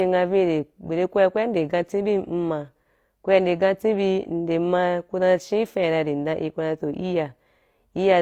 nghan vin rai be ri ku ya ku ya nde ganti bi yin mma ku ya nde gonti bi yin nde ma ku dan achin fai ra rai ndan ah ku dan too i ya i ya